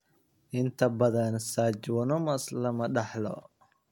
Inta badan schwannomas lama dhaxlo.